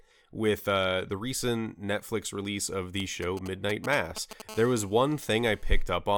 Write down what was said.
with uh, the recent Netflix release of the show Midnight Mass. There was one thing I picked up